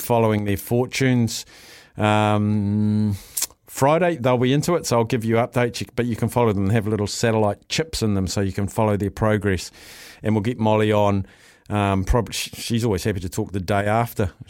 following their fortunes. Um, Friday, they'll be into it, so I'll give you updates, but you can follow them. They have little satellite chips in them so you can follow their progress. And we'll get Molly on um, probably she's always happy to talk the day after.